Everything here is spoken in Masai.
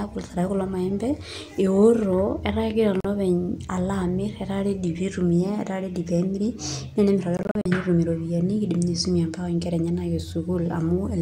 kulo maembe alo amirr etaa ready pee emiri naa enimirr nitum